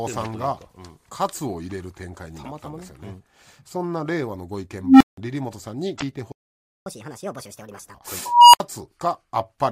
さんが喝を入れる展開になったんですよね、そんな令和のご意見リリモトさんに聞いてほしい話を募集しておりました、はい、喝かあっぱ